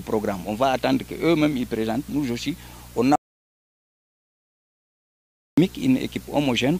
programme. On va attendre qu'eux-mêmes, ils présentent. Nous aussi, on a dynamique, une équipe homogène